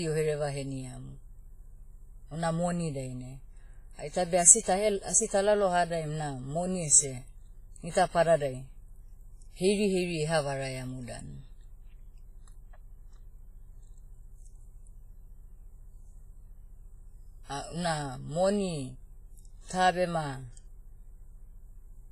hereva heniamu. Una moni dainai. Ah ita beh asi tahel- asi talalohadaim na moni ese, ita padadai, heiri heiri eha varaiamu danu. Ah una, moni, ta bema,